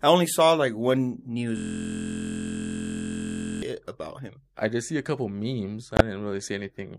I only saw like one news shit about him. I did see a couple memes. I didn't really see anything,